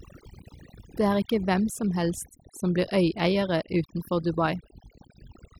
Det er ikke hvem som helst som blir øyeiere utenfor Dubai.